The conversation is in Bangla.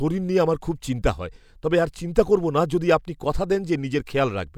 শরীর নিয়ে আমার খুব চিন্তা হয়, তবে আর চিন্তা করব না যদি আপনি কথা দেন যে নিজের খেয়াল রাখবেন।